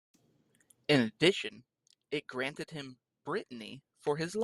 In addition, it granted him Brittany "for his